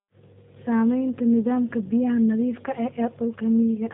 Saamaynta nidaamka biyaha nadiifka ah ee dhulka miyiga ah.